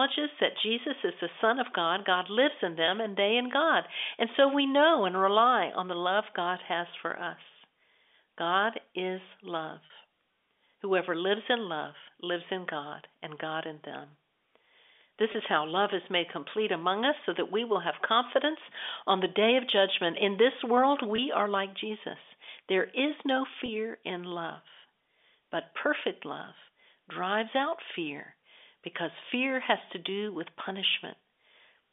that Jesus is the Son of God, God lives in them and they in God. And so we know and rely on the love God has for us. God is love. Whoever lives in love lives in God and God in them. This is how love is made complete among us so that we will have confidence on the day of judgment. In this world, we are like Jesus. There is no fear in love, but perfect love drives out fear because fear has to do with punishment.